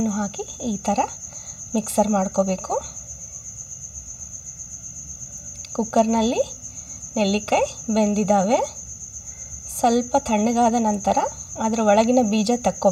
ಹಾಕಿ ಈ ಥರ ಮಿಕ್ಸರ್ ಮಾಡ್ಕೋಬೇಕು ಕುಕ್ಕರ್ನಲ್ಲಿ ನೆಲ್ಲಿಕಾಯಿ ಬೆಂದಿದ್ದಾವೆ ಸ್ವಲ್ಪ ತಣ್ಣಗಾದ ನಂತರ ಅದರ ಒಳಗಿನ ಬೀಜ